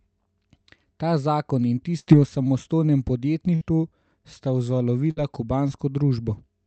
Ta zakon in tisti o samostojnem podjetništvu sta vzvalovila kubansko družbo.